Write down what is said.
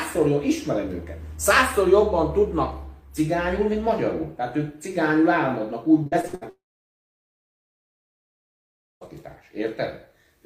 százszor jól ismerem őket, százszor jobban tudnak cigányul, mint magyarul. Tehát ők cigányul álmodnak, úgy beszélnek, parasztlakítás. Érted?